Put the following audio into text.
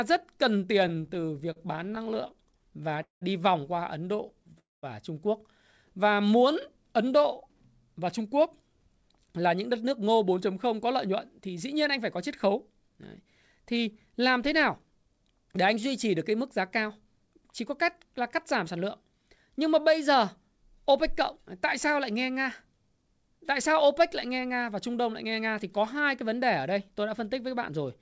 rất cần tiền từ việc bán năng lượng và đi vòng qua Ấn Độ và Trung Quốc. Và muốn Ấn Độ và Trung Quốc là những đất nước ngô 4.0 có lợi nhuận thì dĩ nhiên anh phải có chiết khấu. Đấy. Thì làm thế nào để anh duy trì được cái mức giá cao? Chỉ có cách là cắt giảm sản lượng nhưng mà bây giờ OPEC cộng tại sao lại nghe Nga? Tại sao OPEC lại nghe Nga và Trung Đông lại nghe Nga thì có hai cái vấn đề ở đây, tôi đã phân tích với các bạn rồi.